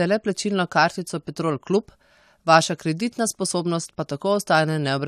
le plačilno kartico Petrol klub, vaša kreditna sposobnost pa tako ostane